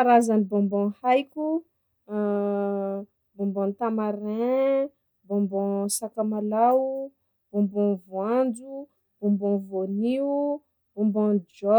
Karazagny bonbon haiko: bonbon tamarin, bonbon sakamalaho, bonbon voanjo, bonbon vanille, bonbon jok,